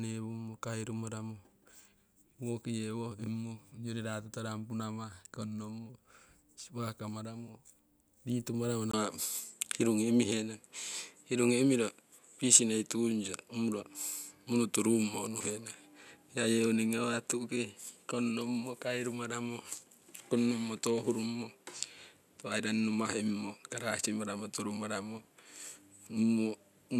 newummo kairumaramo woki yii woki yewo imimo ongyori rato dampu namah konnomo sipaka maramo ritumararo nawa' hirugi imihe nong. Hirigi imiro pisi noi tunyo umuro munu turummo unu henong, hiya yewoning ngawah tu'ki konnomo kairumaramo konnomo tohurummo ong koh island namah imimo kalasi maramo turu maramo imimo